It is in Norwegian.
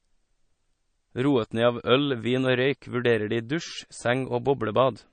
Roet ned av øl, vin og røyk vurderer de dusj, seng og boblebad.